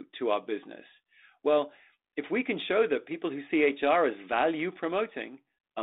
to our business? Well, if we can show that people who see HR as value promoting are